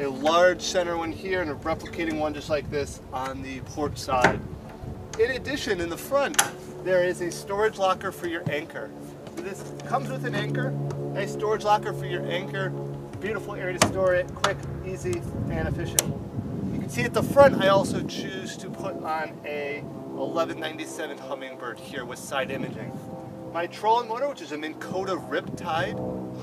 a large center one here, and a replicating one just like this on the port side. In addition, in the front, there is a storage locker for your anchor. So this comes with an anchor, a storage locker for your anchor, beautiful area to store it, quick, easy, and efficient see at the front, I also choose to put on a 1197 Humminbird here with side imaging. My trolling motor, which is a Minn Kota Riptide,